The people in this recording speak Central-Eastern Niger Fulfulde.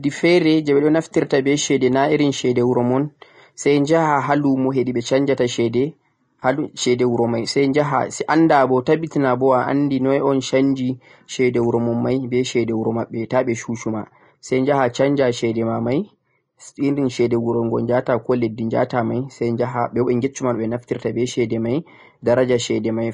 fere jeh bedo naftirta beh chede na irin chede wuro mon sai nyaha ha lumo hedi beh chanja chede chede wuro mai sai nyaja anda boh tabbita na boh a andi noi on chanji chede wuro mon mai beh chede wuro mabbe tabeh chuchima sai nyajha chanja chede ma mai irin chede wuro go yahata ko leddi yahata mai sai yaha to beh nafturta no beh chede mai daraja chede mai